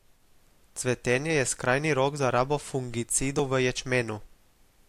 Cvetenje je skrajni rok za rabo fungicidov v ječmenu.